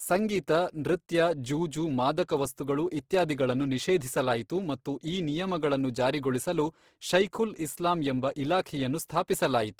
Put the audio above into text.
ಸಂಗೀತ, ನೃತ್ಯ, ಜೂಜು, ಮಾದಕ ವಸ್ತುಗಳು ಇತ್ಯಾದಿಗಳನ್ನು ನಿಷೇಧಿಸಲಾಯಿತು ಮತ್ತು ಈ ನಿಯಮಗಳನ್ನು ಜಾರಿಗೊಳಿಸಲು ಶೈಖುಲ್ ಇಸ್ಲಾಂ ಎಂಬ ಇಲಾಖೆಯನ್ನು ಸ್ಥಾಪಿಸಲಾಯಿತು.